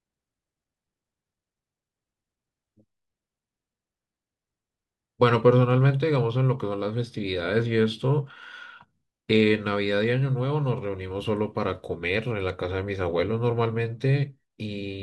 Bueno, personalmente, digamos, en lo que son las festividades y esto. Eh, Navidad y Año Nuevo nos reunimos solo para comer en la casa de mis abuelos normalmente y